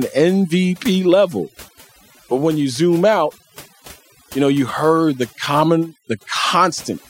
MVP level. But when you zoom out, you know, you heard the common, the constant